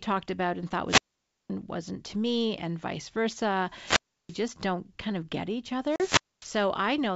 talked about and thought important wasn't to me, and vice versa. just don't kind of get each So I know